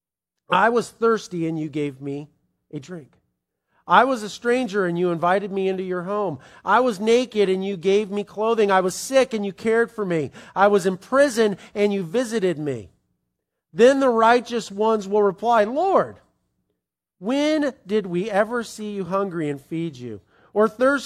I was thirsty, and you gave me a drink. I was a stranger and you invited me into your home. I was naked and you gave me clothing. I was sick and you cared for me. I was in prison and you visited me. Then the righteous ones will reply, Lord, when did we ever see you hungry and feed you, or thirsty